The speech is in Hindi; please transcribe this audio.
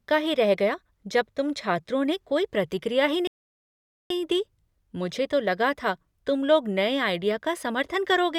ही रह गया कि जब तुम छात्रों ने कोई प्रतिक्रिया ही नहीं दी, मुझे तो लगा था तुम लोग नए आइडिया का समर्थन करोगे।